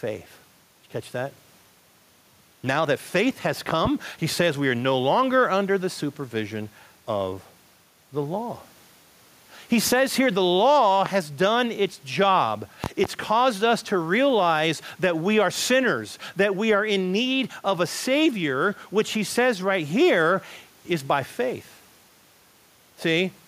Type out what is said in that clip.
faith. Did you catch that? Now that faith has come, he says we are no longer under the supervision of the law. He says here the law has done its job. It's caused us to realize that we are sinners, that we are in need of a Savior, which he says right here is by faith. See?